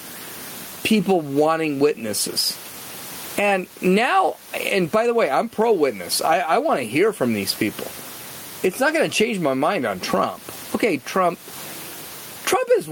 people wanting witnesses. And now, and by the way, I'm pro witness. I, I want to hear from these people. It's not going to change my mind on Trump. Okay, Trump. Trump is